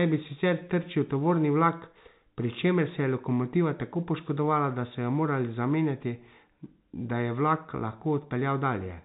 bi sicer trčil tovorni vlak, pri čemer se je lokomotiva tako poškodovala, da so jo morali zamenjati, da je vlak lahko odpeljal dalje.